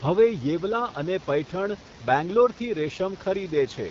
હવે યેવલા અને પૈઠણ બેંગ્લોરથી રેશમ ખરીદે છે.